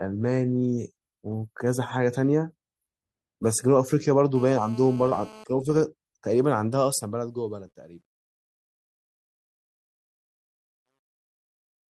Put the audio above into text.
ألماني وكذا حاجة تانية بس جنوب أفريقيا برضو باين عندهم برضو عن- جنوب أفريقيا تقريبا عندها أصلا بلد جوه بلد تقريبا اه في في في باين في